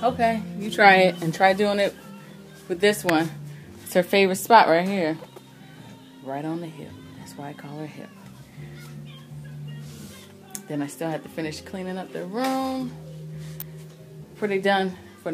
okay, you try it and try doing it with this one. It's her favorite spot right here, right on the hip. That's why I call her hip. Then I still had to finish cleaning up the room. Pretty done for